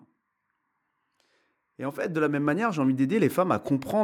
Et en fait, de la même manière, j'ai envie d'aider les femmes à comprendre